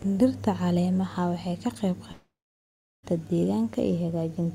Dhirta caleemaha waxay ka qayb deegaanka iyo hagaajinta